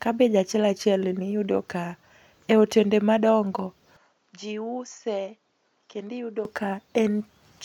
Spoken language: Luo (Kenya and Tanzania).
Kabej achiel achiel ni iyudo ka e hotende madongo, ji use kendo iyudo ka en